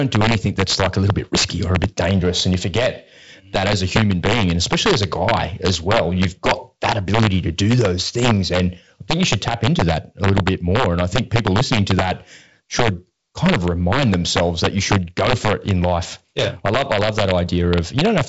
do anything that's like a little bit risky or a bit dangerous and you forget that as a human being and especially as a guy as well, you've got that ability to do those things and I think you should tap into that a little bit more and I think people listening to that should kind of remind themselves that you should go for it in life. Yeah. I love I love that idea of you don't have